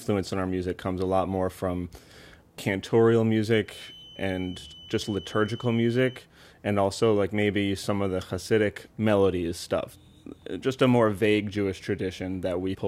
influence in our music comes a lot more from cantorial music and just liturgical music, and also like maybe some of the Hasidic melodies stuff just a more vague Jewish tradition that we pull